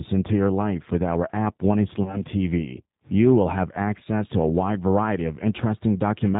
into your life with our app One Islam TV. You will have access to a wide variety of interesting